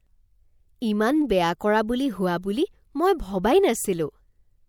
ইমান বেয়া কৰা বুলি হোৱা বুলি মই ভবাই নাছিলোঁ